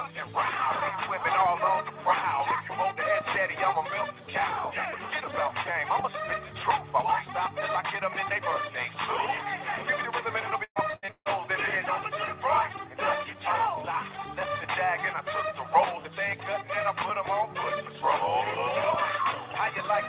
I'm a milk cow. Forget about fame. I'ma spit the truth. I won't stop till I get them in their birthday suit. Give me the rhythm and it'll be off with their clothes. They're being over to the front. And I get told, locked. left the jag and I took the roll. If they ain't cutting then I put them on foot patrol. How you like